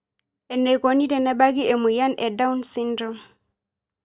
Eneikoni tenebaki emoyian e Down syndrome.